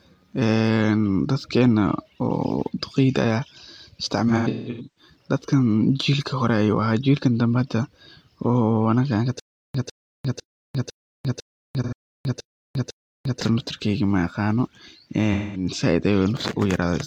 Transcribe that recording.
dadkeena oo duqeyd ayaa isticmaalijireen. Dadkan, jiilka hore ayuu ahaa. Jiilkan dambe, hadda oo aniga ann ka Sababta naftayda ma aqaano; saaid ayuu u yareedey